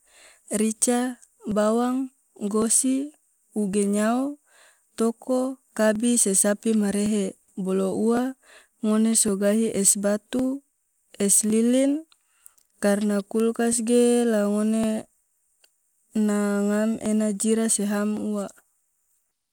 rica, bawang, gosi, uge nyao, toko, kabi se sapi ma rehe. Bolo ua, ngone so gahi es batu es lilin. Karna kulkas ge la ngone na ngam ena jira se ham ua.